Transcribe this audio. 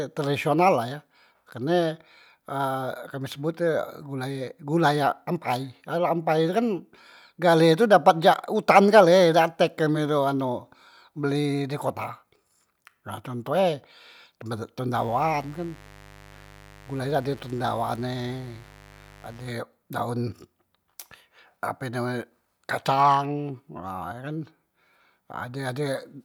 tradisional la ye karne ah kami ah sebot e gulai, gulai ampai, gulai ampai tu kan gale tu dapat jak utan gale dak tek kami tu anu beli di kota ha contoh e ben tendawan kam gulai ade tendawan e, ade daon ape name e kacang ha kan, ade ade